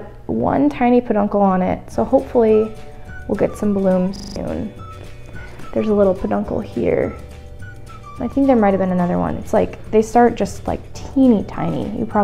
one tiny peduncle on it. So hopefully we'll get some blooms soon. There's a little peduncle here. I think there might have been another one. It's like, they start just like teeny tiny. You probably